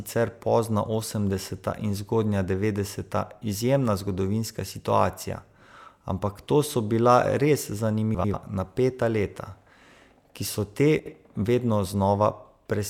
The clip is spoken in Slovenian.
sicer pozna osemdeseta in zgodnja devetdeseta izjemna zgodovinska situacija, ampak to so bila res zanimiva, napeta leta, ki so te vedno znova